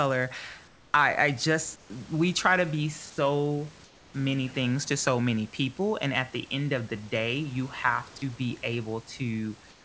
color, I, I just, we try to be so many things to so many people and at the end of the day you have to be able to